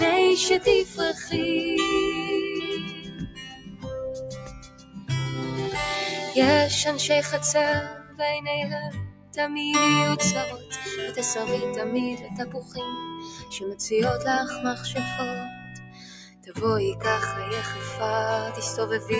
לפני שתפרחי יש אנשי חצר ועיניהם תמיד יהיו צרות ותסרבי תמיד לתפוחים שמציעות לך מכשפות. תבואי ככה יחפה, תסתובבי